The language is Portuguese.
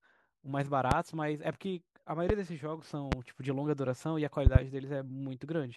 mais baratos, mas é porque a maioria desses jogos são tipo de longa duração e a qualidade deles é muito grande.